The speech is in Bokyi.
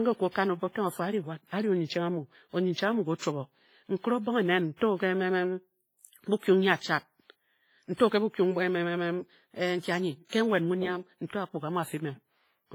nke o-kwu o-kaw o-ba. o-tong o-fu. a-ri onyichaug amu, onyichaug amu nke o-chuab o, nkere obong nen nto ke bunkyung nyiachad. nto ke bunkyung en nki anyi. nke nwed mu nyiam nto akpugaa muu-afii me.